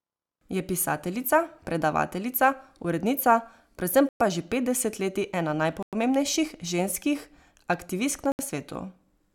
Je pisateljica, predavateljica, urednica, predvsem pa že pet desetletij ena najpomembnejših ženskih aktivistk na svetu.